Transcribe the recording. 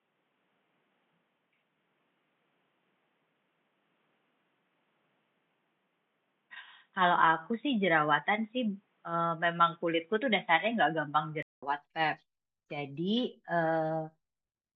Kalau aku sih jerawatan sih eh, memang kulitku tuh dasarnya nggak gampang jerawat, Pep. Jadi eh,